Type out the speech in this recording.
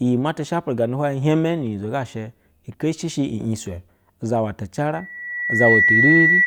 iyi ma te shapereganɛ hwaye heime nuunyizo ga shɛ keshici shi iijswɛ uzawa te cara, uzawa tiririri,